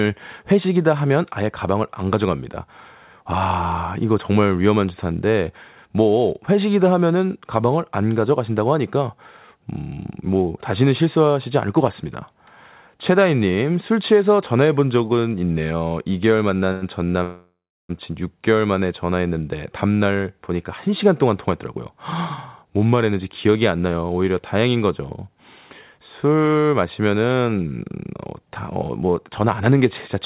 회식이다 하면 아예 가방을 안 가져갑니다. 와, 아, 이거 정말 위험한 주사인데, 뭐 회식이다 하면은 가방을 안 가져가신다고 하니까 음, 뭐 다시는 실수하시지 않을 것 같습니다. 최다희님 술 취해서 전화해 본 적은 있네요. 2개월 만난 전 남친 6개월 만에 전화했는데 다음날 보니까 1시간 동안 통화했더라고요. 뭔 말했는지 기억이 안 나요. 오히려 다행인 거죠. 술 마시면은 어, 다뭐 어, 뭐 전화 안 하는 게 진짜